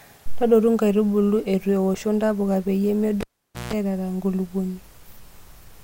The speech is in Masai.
Tadotu nkaitubulu etu ewoshuu ntapuka peyie medoiki ilanterera enkulupuoni.